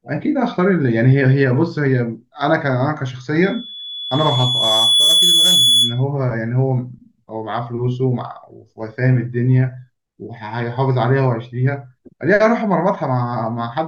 اكيد هختار ال- يعني هي هي بص هي انا ك انا كشخصيا انا لو هخ- هختار اكيد الغني ان هو يعني هو هو معاه فلوسه ومع وفاهم الدنيا وهيحافظ عليها وهيشتريها ليه اروح مربطها مع مع حد